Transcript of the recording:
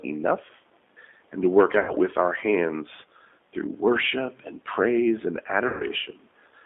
enough, and to work out with our hands through worship and praise and adoration